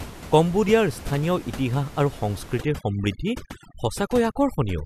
কম্বোডিয়াৰ স্থানীয় ইতিহাস আৰু সংস্কৃতিৰ সমৃদ্ধি সঁচাকৈয়ে আকৰ্ষণীয়।